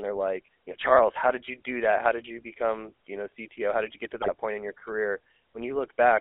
they're like, you know, Charles, how did you do that? How did you become, you know, CTO? How did you get to that point in your career? When you look back,